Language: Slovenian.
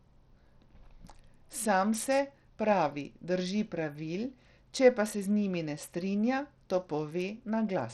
Sam se, pravi, drži pravil, če pa se z njimi ne strinja, to pove na glas.